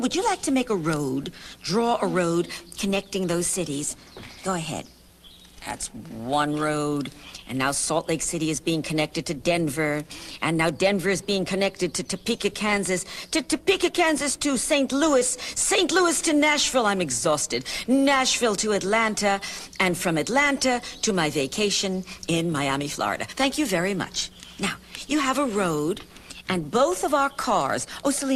would you like to make a road, draw a road connecting those cities Go ahead. That's one road. And now Salt Lake City is being connected to Denver. And now Denver is being connected to Topeka, Kansas. To Topeka, Kansas to St. Louis. St. Louis to Nashville. I'm exhausted. Nashville to Atlanta. And from Atlanta to my vacation in Miami, Florida. Thank you very much. Now, you have a road and both of our cars. Oh, Selena,